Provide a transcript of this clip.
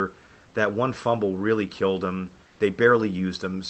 That one fumble really killed him. They barely used him,